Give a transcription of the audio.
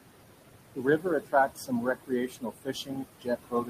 The river attracts some recreational fishing, jetboating